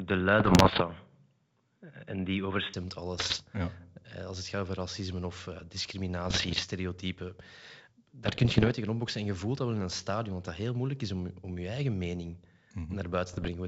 de luide massa. Eh, en die overstemt alles. Ja. Eh, als het gaat over racisme of eh, discriminatie, stereotypen. Daar kun je nooit tegen opboksen. En je voelt dat wel in een stadion, want dat heel moeilijk is om, om je eigen mening mhm. naar buiten te brengen, hoe